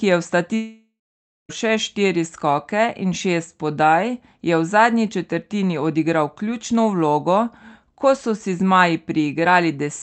ki je v statistiko še štiri skoke in šest podaj, je v zadnji četrtini odigral ključno vlogo, ko so si zmaji priigrali